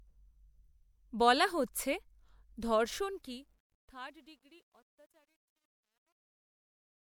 বলা হচ্ছে, ধর্ষণ কি থার্ড ডিগ্রি অত্যাচরের চেয়েও ভয়াবহ?